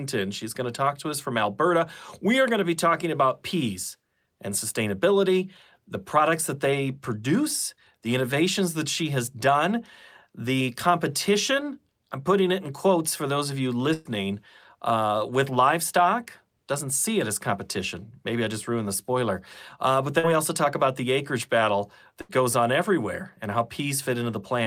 She's going to talk to us from Alberta. We are going to be talking about peas and sustainability, the products that they produce, the innovations that she has done, the competition. I'm putting it in quotes for those of you listening uh, with livestock. Doesn't see it as competition. Maybe I just ruined the spoiler. Uh, but then we also talk about the acreage battle that goes on everywhere and how peas fit into the plan